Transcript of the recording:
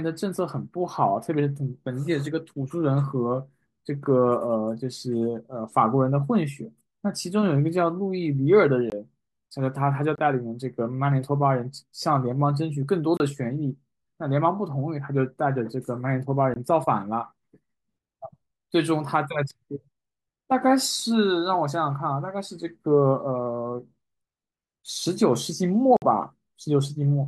的政策很不好，特别是本本地的这个土著人和这个呃，就是呃法国人的混血。那其中有一个叫路易里尔的人，这个他他就带领这个曼尼托巴人向联邦争取更多的权益。那联邦不同意，他就带着这个曼尼托巴人造反了。最终他在大概是让我想想看啊，大概是这个呃十九世纪末吧，十九世纪末。